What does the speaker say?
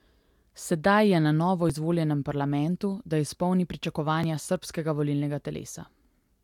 Sedaj je na novo izvoljenem parlamentu, da izpolni pričakovanja srbskega volilnega telesa.